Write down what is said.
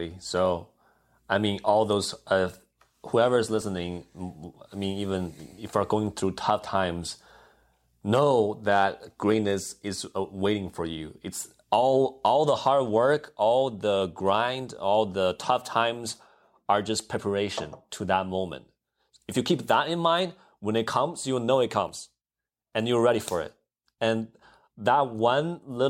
So, I mean, all those uh, whoever is listening, I mean, even if are going through tough times, know that greatness is uh, waiting for you. It's all all the hard work, all the grind, all the tough times are just preparation to that moment. If you keep that in mind, when it comes, you know it comes, and you're ready for it. And that one little